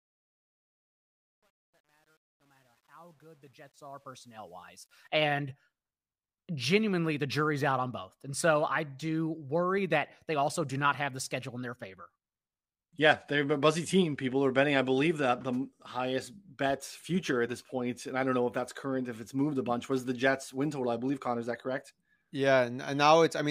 Wilson develop? Those are the only two questions that matter, no matter how good the Jets are personnel wise. And genuinely, the jury's out on both. And so I do worry that they also do not have the schedule in their favor. Yeah, they're a buzzy team. People are betting, I believe, that the highest bet future at this point, and I don't know if that's current, if it's moved a bunch, was the Jets win total, I believe, Connor. Is that correct? Yeah, and, now it's I mean